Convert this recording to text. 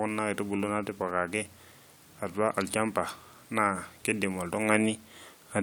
okuna aitubulu natipikaki atua olchamba naa kidim oltung'ani